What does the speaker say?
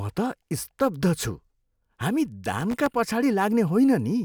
त स्तब्ध छु! हामी दानका पछाडि लाग्ने होइन नि।